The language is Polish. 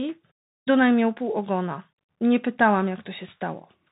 Dunaj miał pół ogona. Nie pytałam, jak to się stało.